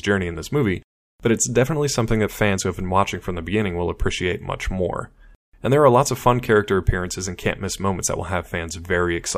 journey in this movie, but it's definitely something that fans who have been watching from the beginning will appreciate much more. And there are lots of fun character appearances and can't miss moments that will have fans very excited.